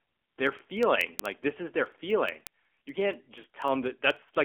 They're feeling, like this is their feeling. You can't just tell them that that's like